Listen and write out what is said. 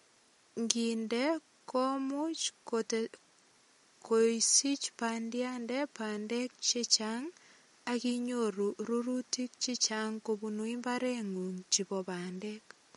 nginde komuch kote, kosich bandiatet bandek che chang ak inyoru rurutik chechang kobunu imbarengung chebo bandek.